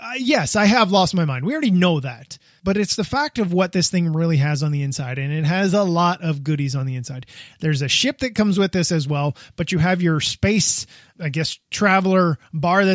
uh, yes, I have lost my mind. We already know that but it's the fact of what this thing really has on the inside. And it has a lot of goodies on the inside. There's a ship that comes with this as well, but you have your space, I guess, traveler bar